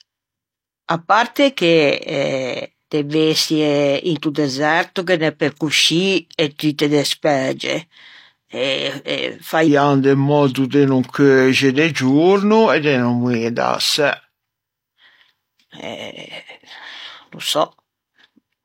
a parte che de bestie into deserto ghe n'é pe coscì e tutte despæge, faian de mòddo de no cheuxe de giorno e de no moî da-a sæ, no sò,